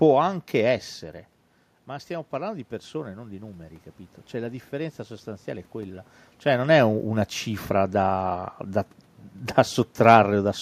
può anche essere, ma stiamo parlando di persone, non di numeri, capito? Cioè la differenza sostanziale è quella, cioè non è un, una cifra da, da, da, sottrarre o da